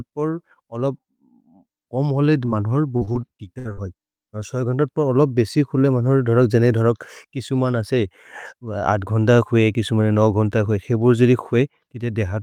पर अलब कम होले मानहर बहुत तिक्टार होई। साई गंटाई पर अलब बेशे खूँले मानहर धरक जने धरक किसुमान आसे आठ गंडाई खुए, किसुमान नौ गंडाई खुए, किसुमान नौ गंडाई खूए, किसुमान नौ गंडाई खूए। किसुमान